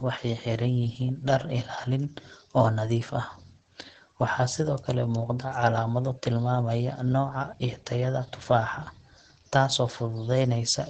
waxay xiran yihiin dhar ilaalin ah oo nadiif ah. Waxaa sidoo kale muuqda calaamado tilmaamaya nooca iyo tayada tufaaxa, taasoo fududaynaysa